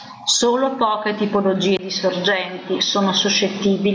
Solo poche tipologie di sorgenti sono suscettibili